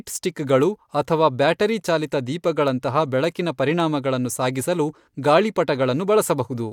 ಸ್ಟಿಕ್ಗಳು ಅಥವಾ ಬ್ಯಾಟರಿ ಚಾಲಿತ ದೀಪಗಳಂತಹ ಬೆಳಕಿನ ಪರಿಣಾಮಗಳನ್ನು ಸಾಗಿಸಲು ಗಾಳಿಪಟಗಳನ್ನು ಬಳಸಬಹುದು.